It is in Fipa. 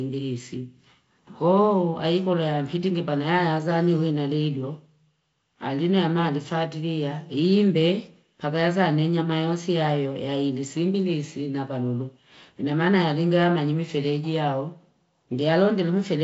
simbilisi. Kuu ayikolo ya mhiti ngipana ya ya zaani wina liyo. Alinu ya maa alifatlia. Iimbe paka yaza anenya mayosi ayo ya indi simbilisi na kalulu. Inamana ya lingama njimifereji yao. Ndiyalo ndilu mfereji